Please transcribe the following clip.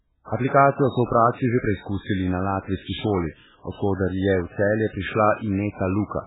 Aplikacijo so v praksi že preizkusili na latvijski šoli, od koder je v Celje prišla Ineta Luka.